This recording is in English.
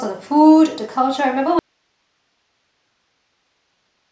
of the food and the culture I remember when